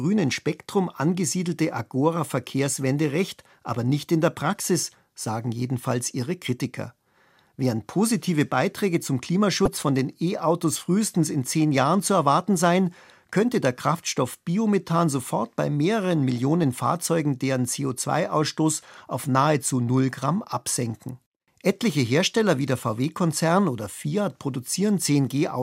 grünen Spektrum angesiedelte Agora Verkehrswende recht, aber nicht in der Praxis, sagen jedenfalls ihre Kritiker. Während positive Beiträge zum Klimaschutz von den E-Autos frühestens in zehn Jahren zu erwarten seien, könnte der Kraftstoff Biomethan sofort bei mehreren Millionen Fahrzeugen deren CO2-Ausstoß auf nahezu 0 Gramm absenken. Etliche Hersteller wie der VW-Konzern oder Fiat produzieren 10G-Autos